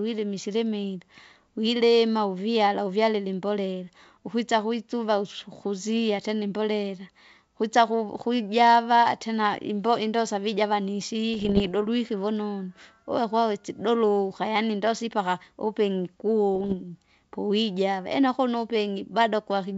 wilime isilimila, wirima uvyala uvyalile imbolela, ukwitsa kuitsuva usukuzie atena imbolela. Kwisa ku- kuijava tena imbo- indosa vija vasihi nidolwike vunonu, uo kwawesi idoluka yaani ndosi ipaka, upingi kuun'gi, powijava ina kuno upingi bado kwakijani